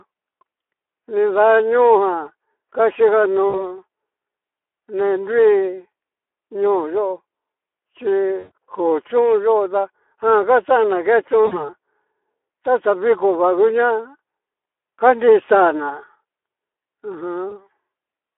nida ñoo jan, kachikano ne nrui ñoo yó chi ko chonyó tá jan xana kechonna taxa viko va nguña nrixana ajan.